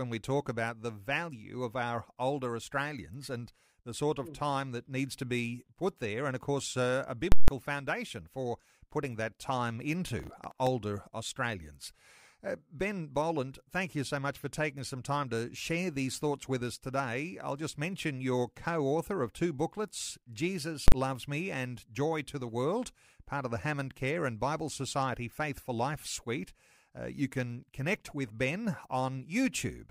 when we talk about the value of our older Australians and the sort of mm. time that needs to be put there, and of course, uh, a biblical foundation for putting that time into uh, older Australians. Uh, ben Boland, thank you so much for taking some time to share these thoughts with us today. I'll just mention you're co author of two booklets, Jesus Loves Me and Joy to the World, part of the Hammond Care and Bible Society Faith for Life suite. Uh, you can connect with Ben on YouTube.